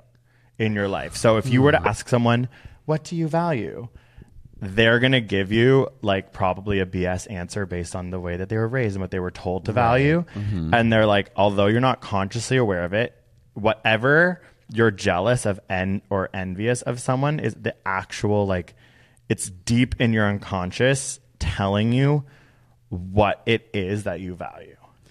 in your life. So if you were to hmm. ask someone, what do you value? They're going to give you like probably a BS answer based on the way that they were raised and what they were told to value. Mm-hmm. And they're like, although you're not consciously aware of it, whatever you're jealous of en- or envious of someone is the actual like it's deep in your unconscious telling you what it is that you value.